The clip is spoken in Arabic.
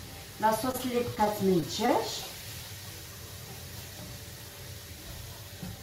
لاصوص اللي بقات من الدجاج